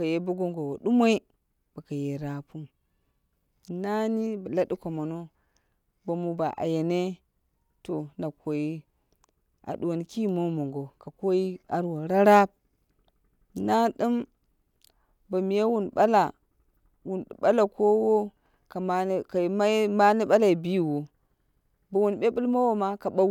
ye bo gongowo ɗumoi boko ye appuw. Nani la duko mono bo mu ɓa ayene to na kayi a ɗuwoni ki mu mongo ka koyi arwo rarap. Na dim bo miya wun bala wu bala kowo ka mane balai biwo bo wun beɓɓle mowo ma ka